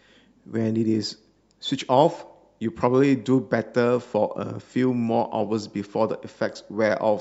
when it is switch off you probably do better for a few more hours before the effects wear